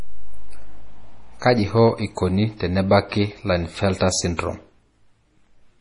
kaji hoo ikoni tenebaki Klinefelter syndrome?